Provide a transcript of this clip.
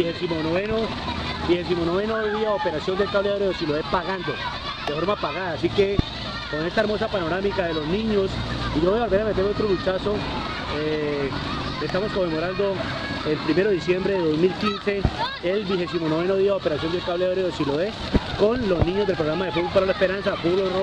19 19 día de operación del cable aéreo de Siloé pagando, de forma pagada. Así que con esta hermosa panorámica de los niños, y yo voy a volver a meter otro luchazo eh, estamos conmemorando el 1 de diciembre de 2015 el 29 día de operación del cable aéreo de Siloé con los niños del programa de Fútbol para la Esperanza, Fútbol